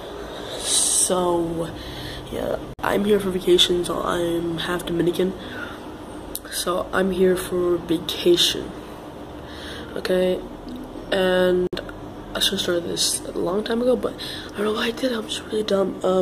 so yeah, I'm here for vacation, so I'm half Dominican. So I'm here for vacation. Okay? And I should have started this a long time ago, but I don't know why I did. I'm just really dumb. Uh,